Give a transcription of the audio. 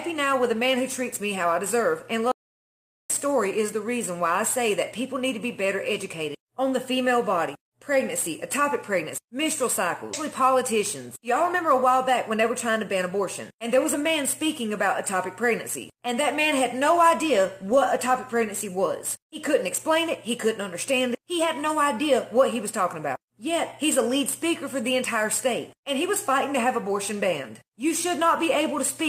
now with a man who treats me how I deserve and loves story is the reason why I say that people need to be better educated on the female body, pregnancy, ectopic pregnancy, menstrual cycle, politicians. Y'all remember a while back when they were trying to ban abortion, and there was a man speaking about ectopic pregnancy, and that man had no idea what ectopic pregnancy was. He couldn't explain it, he couldn't understand it, he had no idea what he was talking about. Yet, he's a lead speaker for the entire state, and he was fighting to have abortion banned. You should not be able to speak